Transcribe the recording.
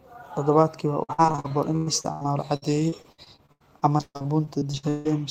waxaana habboon in la isticmaalo caddeeye ama saabuunta disha jeermiska.